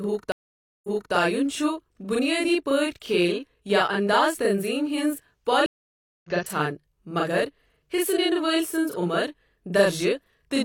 تعیُن چھُ بنیٲدی پٲٹھۍ کھیل یا انداز تنظیم ہنٛز پالیسی گژھان مگر حصہٕ نِنہٕ وٲلۍ سنٛز عمر، درجہٕ تہٕ